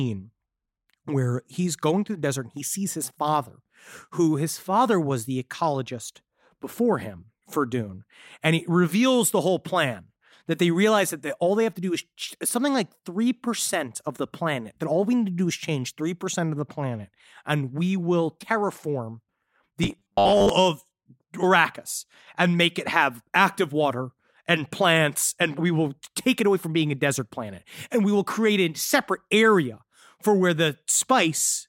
where he's going through the desert and he sees his father, who his father was the ecologist before him for Dune. And he reveals the whole plan that they realize that they, all they have to do is ch- something like 3% of the planet, that all we need to do is change 3% of the planet, and we will terraform the all of Arrakis and make it have active water and plants, and we will take it away from being a desert planet. And we will create a separate area for where the spice